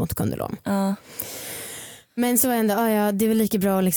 mot kondylom. Mm. Men så ändå, ah, ja, det är väl lika bra att